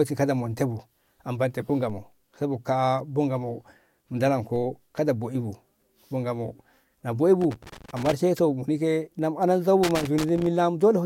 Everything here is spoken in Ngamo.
kada monte bu sabo kaa'a mo doloko bo Ngamo mante bu milla na